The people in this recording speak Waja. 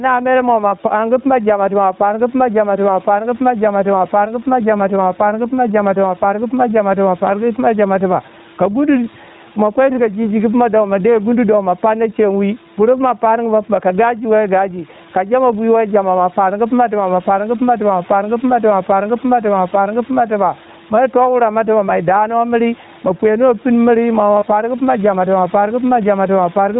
fargu fina jamu tiba ma fargu fina jama tiba ma fargu fina jama tiba ma fargu fina jama tiba kama kwai cika ji jigu funa ma de gundu don ma farna chem wi bar ma fargm fina ka huji aki to gaji ka jama wai jama ma fargu fina tiba ma fargu fina tuba ma fargu fina tiba ma fargu fina tiba ma fargu fina tiba mer to waromai sanu wai muri ma fuyankwai funa miri mo fargu fina jama tiba ma fargu fina jama tiba ma fargu